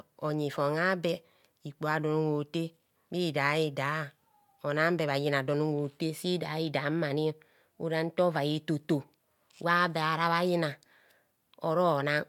onyi fon abe ikpoho adon unwe hote bhidaidali onan be bha yina don unwe ote si daidamanio. Ora nta ovai etoto gwa be ara bhayina orona